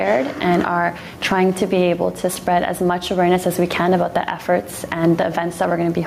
and are trying to be able to spread as much awareness as we can about the efforts and the events that we're going to be